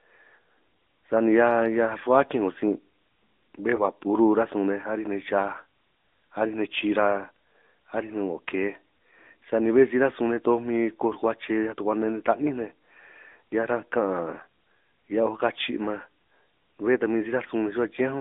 sani hiaj hiaj rruhua achinj 'ngo sin' bé baparú arán sun nej aríj nej chiaj, aríj nej chira aríj nej 'ngo keej sani bé si ránj sun nej toj min koj rurkuache, hiaj tukuane nej taníj nej hiaj ranj kaan ni oj kachi man bé tan min si ránj sun nej, ruhua chiñánj